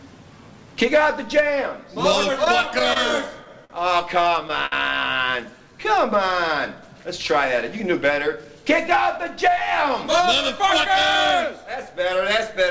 Kick out the jams! Motherfuckers! Oh, come on! Come on! Let's try that. You can do better. Kick out the jams, Motherfuckers! Motherfuckers! That's better, that's better.